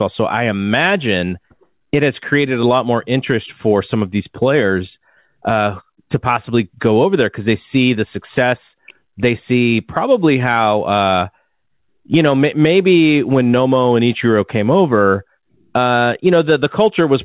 So I imagine it has created a lot more interest for some of these players uh, to possibly go over there because they see the success. They see probably how uh, you know, m- maybe when Nomo and Ichiro came over, uh, you know, the the culture was